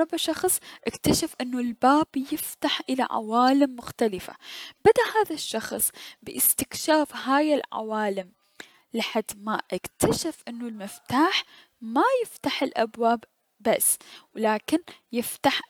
شخص, اكتشف انو الباب يفتح الى عوالم مختلفة، بدا هذا الشخص بأستكشاف هاي العوالم لحد ما اكتشف انو المفتاح ما يفتح الأبواب بس ولكن يفتح